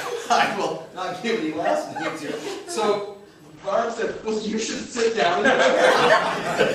I will not give any last names here. So Barb said, well, you should sit down in the chair.